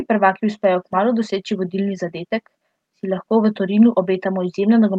prvaki uspejo kmalu doseči vodilni zadetek, si lahko v Torinu obetamo izjemno